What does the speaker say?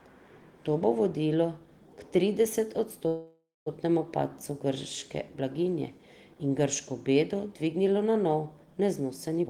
To bi vodilo k trideset odstotnemu padcu grške blaginje in grško bedo dvignilo na nov, neznosen nivo.